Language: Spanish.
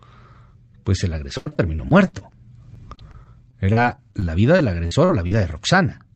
pues el agresor terminó muerto. Era la vida del agresor o la vida de Roxana.